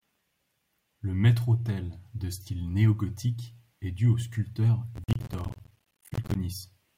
Le maître-autel, de style néogothique, est dû au sculpteur Victor Fulconis.